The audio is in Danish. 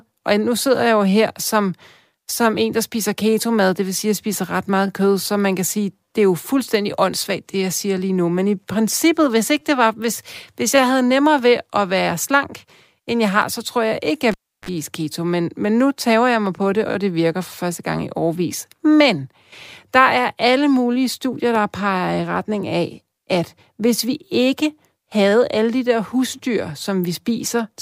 Og nu sidder jeg jo her som som en, der spiser keto-mad, det vil sige, at jeg spiser ret meget kød, så man kan sige, det er jo fuldstændig åndssvagt, det jeg siger lige nu. Men i princippet, hvis ikke det var, hvis, hvis jeg havde nemmere ved at være slank, end jeg har, så tror jeg ikke, jeg spise keto. Men, men nu tager jeg mig på det, og det virker for første gang i årvis. Men der er alle mulige studier, der peger i retning af, at hvis vi ikke havde alle de der husdyr, som vi spiser,